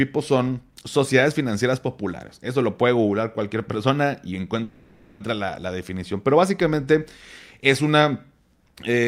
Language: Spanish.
SOFIPO son sociedades financieras populares. Eso lo puede googlear cualquier persona y encuentra la, definición. Pero básicamente es una eh,